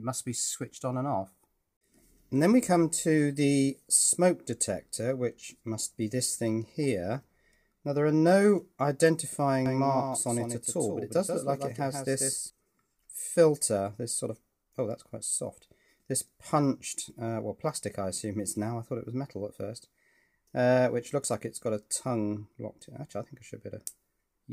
must be switched on and off. And then we come to the smoke detector, which must be this thing here. Now there are no identifying marks on it at all, but it does look like it has this filter, this sort of, oh that's quite soft, this punched, uh, well plastic I assume it's now, I thought it was metal at first, uh, which looks like it's got a tongue locked in. Actually I think I should be able to